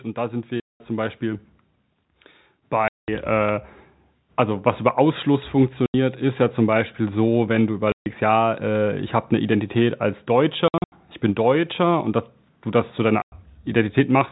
und da sind wir zum Beispiel bei, äh, also was über Ausschluss funktioniert, ist ja zum Beispiel so, wenn du überlegst, ja, äh, ich habe eine Identität als Deutscher, ich bin Deutscher und dass du das zu deiner Identität machst,